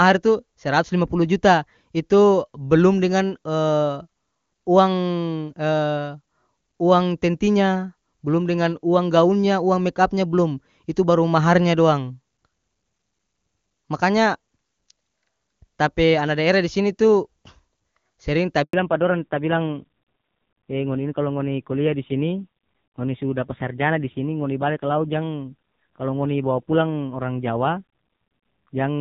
mahar itu seratus lima pulu juta itu belum dengan uang tentinya blum dengan uang gaunnya uang mekapnya blum itu baru maharnya doang makanya ta pe ana daerah di sini tu sering ta bilang pa dorang ta bilang ee ngoni ini kalu ngoni kuliah di sini ngoni su dapa sarjana di sini ngoni bale kalao jang kalo ngoni bawa pulang orang jawa jang